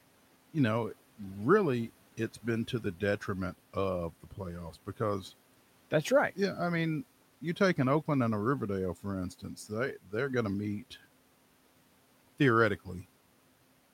you know, really, it's been to the detriment of the playoffs because. That's right. Yeah. I mean, you take an Oakland and a Riverdale, for instance, they, they're going to meet theoretically